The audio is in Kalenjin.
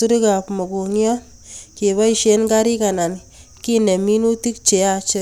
susurik ab mugongiot keboishe karik anan kenem minutik che yachen